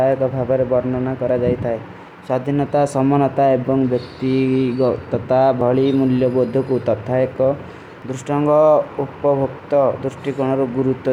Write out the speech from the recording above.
ଦାଯକ ଭାଵରେ ବର୍ଣୋନା କର ଜାଈ ଥାଈ।